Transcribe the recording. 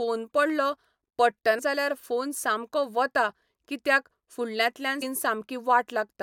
phone पडलो पडटना जाल्यार फोन सामको वता कित्याक फुडल्यांतल्यान स्क्रिन सामकी वाट लागता